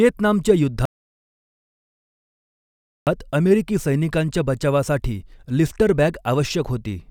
व्हिएतनामच्या युद्धात अमेरिकी सैनिकांच्या बचावासाठी लिस्टर बॅग आवश्यक होती.